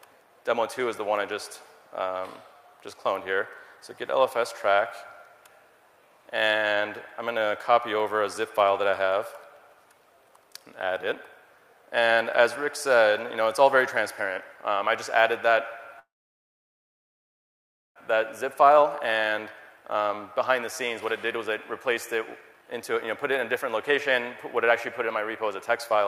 Demo 2 is the one I just, um, just cloned here. So git LFS track. And I'm going to copy over a zip file that I have and add it. And as Rick said, you know, it's all very transparent. Um, I just added that, that zip file and um, behind the scenes what it did was it replaced it into, you know, put it in a different location, put, what it actually put it in my repo as a text file.